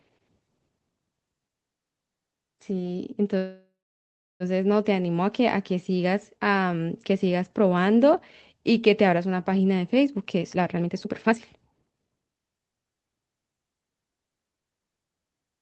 Sí, entonces no, te animo a que, a que sigas, am, que sigas probando y que te abras una página de Facebook, que es la realmente es súper fácil.